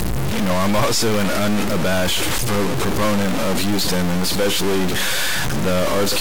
you know, I'm also an unabashed pro- proponent of Houston, and especially the arts